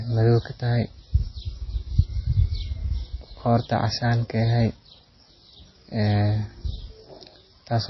madiq katahay qorta casan katahay tado